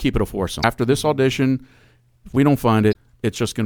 keep it a foursome. After this audition, if we don't find it's just going